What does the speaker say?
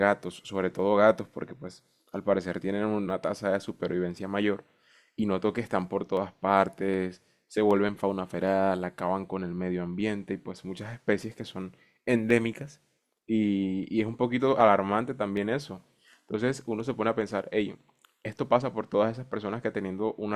gatos, sobre todo gatos, porque pues al parecer tienen una tasa de supervivencia mayor y noto que están por todas partes, se vuelven fauna feral, acaban con el medio ambiente y pues muchas especies que son endémicas y, y es un poquito alarmante también eso. Entonces uno se pone a pensar, hey, esto pasa por todas esas personas que teniendo una